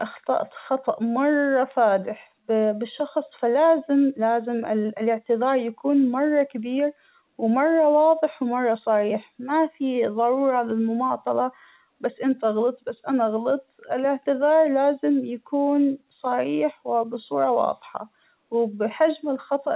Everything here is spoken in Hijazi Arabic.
أخطأت خطأ مرة فادح بشخص ،فلازم لازم الإعتزار يكون مرة كبير ومرة واضح ومرة صريح ، ما فى ضرورة للمماطلة بس انت غلط أبس نا غلط ، الإعتزار لآزم يكون صريح وبصورة واضحة ، وبحجم الخطأ